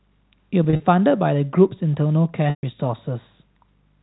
it will be funded by the group's internal cash resources